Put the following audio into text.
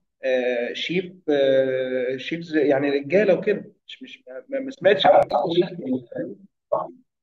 آه، شيف آه، شيفز يعني رجاله وكده مش مش ما ما سمعتش عن